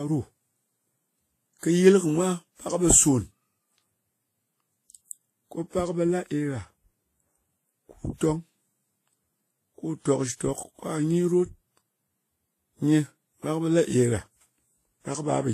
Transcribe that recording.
ru ka yɨl kɨ mwa. Pak ɓe sòn. Ko pak ɓe lae gha. Ku tong, ku tòkshitok. Ka nyin rot nyi. Pak ɓe lae gha. Pak ɓa pò